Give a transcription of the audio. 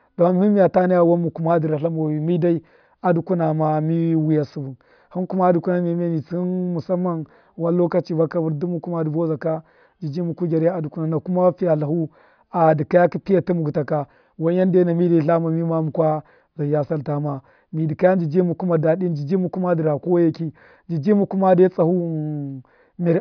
Don mimiya ta naya wan muku madṫ ratla moyu a dunama mi wṫya sbṫ, hṫn kuma a dukunana hṫm miya miyeni hin musamma wan lokachi bakavur duk muku madṫ buwaza ka njṫji muku gyarya a dukunana kuma fiya tlahu a dṫkayakṫ piyatṫ muku takaka, wan yandena mide tlama mima mukwa zahiya sal tama mi daha njṫji muku ma dad, njṫji muku made tsahu mṫr